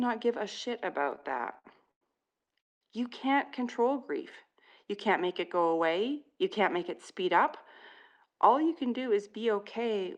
not give a shit about that. You can't control grief. You can't make it go away. You can't make it speed up. All you can do is be okay